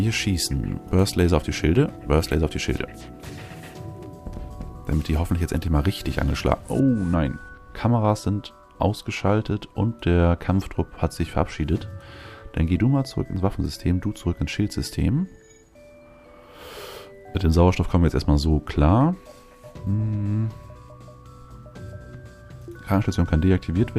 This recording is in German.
Wir schießen. Burst Laser auf die Schilde, Burst Laser auf die Schilde. Damit die hoffentlich jetzt endlich mal richtig angeschlagen... Oh nein. Kameras sind ausgeschaltet und der Kampftrupp hat sich verabschiedet. Dann geh du mal zurück ins Waffensystem, du zurück ins Schildsystem. Mit dem Sauerstoff kommen wir jetzt erstmal so klar. Hm, Krankenstation kann deaktiviert